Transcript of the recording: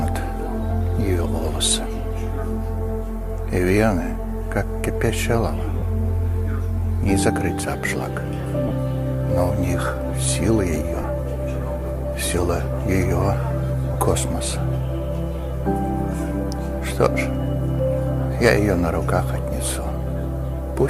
ее волосы. И вены, как кипящая лава. Не закрыть обшлаг, но в них сила ее выбросило ее в космос. Что ж, я ее на руках отнесу.